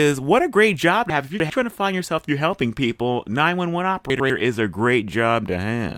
is what a great job to have. If you're trying to find yourself through helping people, 911 operator is a great job to have.